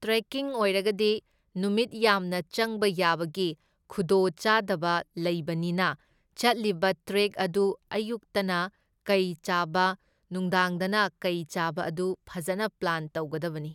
Trekking ꯑꯣꯏꯔꯒꯗꯤ ꯅꯨꯃꯤꯠ ꯌꯥꯝꯅ ꯆꯪꯕ ꯌꯥꯕꯒꯤ ꯈꯨꯗꯣꯡꯆꯥꯗꯕ ꯂꯩꯕꯅꯤꯅ ꯆꯠꯂꯤꯕ ꯇ꯭ꯔꯦꯛ ꯑꯗꯨ ꯑꯌꯨꯛꯇꯅ ꯀꯩ ꯆꯥꯕ ꯅꯨꯡꯗꯥꯡꯗꯅ ꯀꯩ ꯆꯥꯕ ꯑꯗꯨ ꯐꯖꯅ ꯄ꯭ꯂꯥꯟ ꯇꯧꯒꯗꯕꯅꯤ꯫